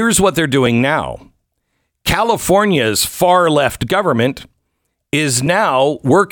Here's what they're doing now California's far left government is now working